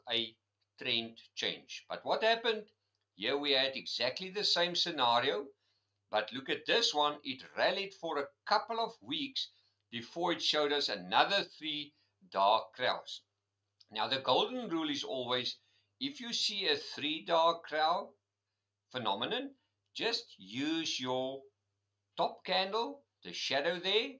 a trend change. But what happened? Here we had exactly the same scenario. But look at this one. It rallied for a couple of weeks before it showed us another three dark crows. Now the golden rule is always if you see a three dark crow phenomenon, just use your top candle, the shadow there,